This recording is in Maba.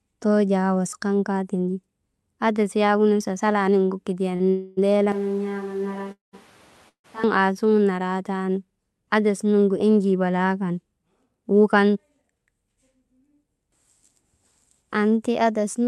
too jaa washan kaa tindi adas yak sasalaa nuŋgu kidiyan ndeelegan n̰aaman naran, taŋ aasuŋun naraataanu adas nuŋgu enjii balaa kan wukan, anti adas